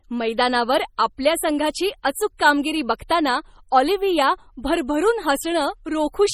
मैदानावर आपल्या संघाची अचूक कामगिरी बघताना ऑलिव्हिया भरभरून हसणं रोखू